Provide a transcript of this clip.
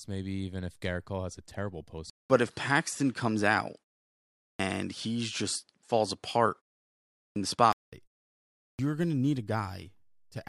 maybe even if Gerrit Cole has a terrible postseason. But if Paxton comes out and he's just falls apart in the spotlight, you're going to need a guy to